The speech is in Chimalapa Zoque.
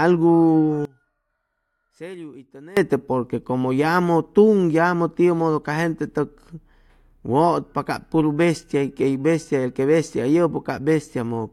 algu seriu itʉ nete porque como yamʉ tuŋ yamʉ tiʉmʉdʉy ca gente tʉk wʉtpa cap puru vestia y vestia el que vestia ʉyʉpʉ cap vestiamʉ